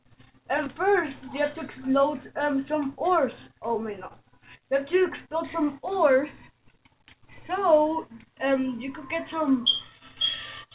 And first, you have to explode um, some ores. Oh, my God. You have to explode some ores. So, um, you could get some